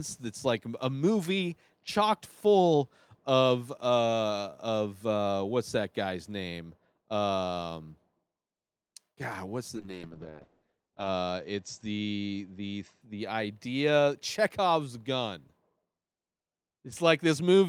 that's like a movie chocked full of uh, of uh, what's that guy's name? Um, God, what's the name of that? Uh, it's the the the idea Chekhov's gun. It's like this movie